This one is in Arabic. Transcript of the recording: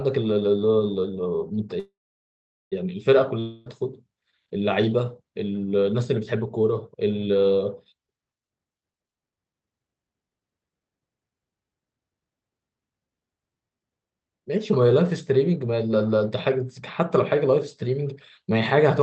عندك ال ال ال ال ال يعني الفرقه كلها هتدخل اللعيبه ال- الناس اللي بتحب الكوره ال- ماشي ما هي لايف ستريمنج ما ال- ال- انت حاجه حتى لو حاجه لايف ستريمنج ما هي حاجه